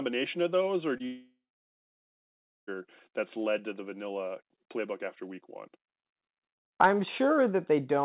combination of those, or do factor that's led to the vanilla playbook after week one? I'm sure that they don't